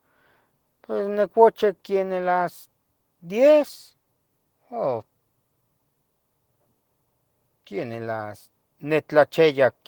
pues nicuchi queneh las diez au, queneh las, nitlachia